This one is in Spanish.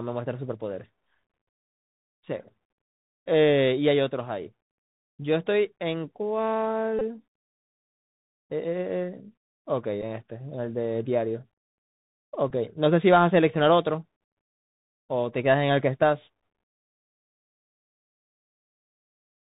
me muestra superpoderes. Sí. Eh, y hay otros ahí. Yo estoy en cuál. Eh, eh, eh. ok, en este, en el de diario. Ok, no sé si vas a seleccionar otro o te quedas en el que estás.